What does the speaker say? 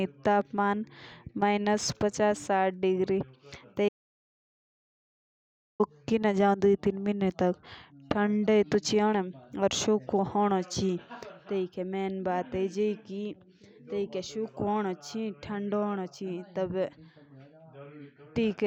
बहुत ठंडा